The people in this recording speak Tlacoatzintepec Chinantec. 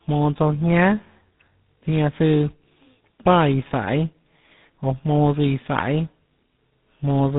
jmonå tsouã jiánà zianã søã páã íã saiê oå jmonå tsøã íã saiê jmonå tsøã